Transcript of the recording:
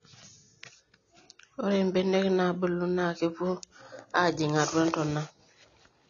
ore ibenek naabulu naa kepuo aajing atua intona